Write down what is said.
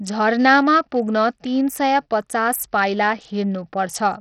झरनामा पुग्न तिन सय पचास पाइला हिँड्नुपर्छ।